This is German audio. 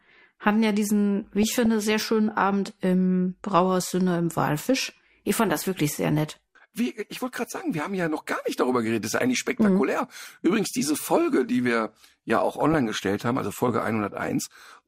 hatten ja diesen, wie ich finde, sehr schönen Abend im Brauhaus Sünder im Walfisch. Ich fand das wirklich sehr nett. Wie, ich wollte gerade sagen, wir haben ja noch gar nicht darüber geredet. Das ist eigentlich spektakulär. Mhm. Übrigens, diese Folge, die wir ja auch online gestellt haben, also Folge 101,